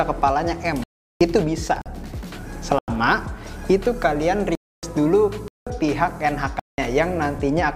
kepalanya M itu bisa selama itu kalian request dulu pihak NHK-nya yang nantinya